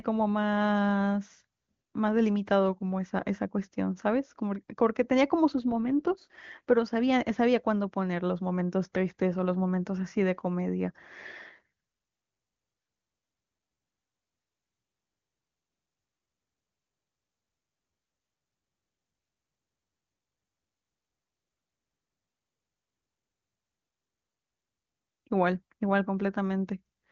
como más, más delimitado como esa, esa cuestión, ¿sabes? Como, porque tenía como sus momentos, pero sabía, sabía cuándo poner los momentos tristes o los momentos así de comedia. Igual, igual completamente.